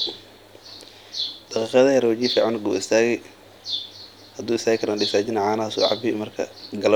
marka